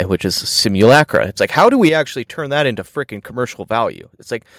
which is simulacra. It's like how do we actually turn that into freaking commercial value? It's like